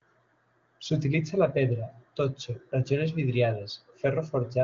S'utilitza la pedra, totxo, rajoles vidriades, ferro forjat